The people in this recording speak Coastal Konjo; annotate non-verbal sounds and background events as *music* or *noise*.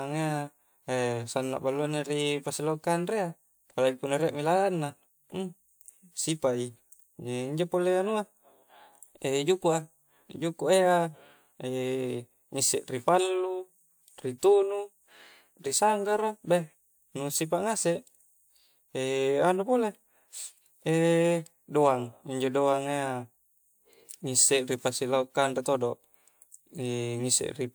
a iya *hesitation* sanna ballo na ripasilauk kanre iya, apalagi punna riekmi ladanna, *hesitation* sipak i *hesitation* injo pole anua *hesitation* jukuk a, jukua ia ngissek ripallu ri tunu ri sanggara beuh nu sipak ngasek, *hesitation* anu pole *hesitation* doang, injo doanga iya ngissek ripasilauk kanre todo *hesitation* ngissek ri